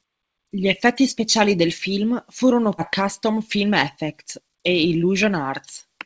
Gli effetti speciali del film furono da "Custom Film Effects" e "Illusion Arts".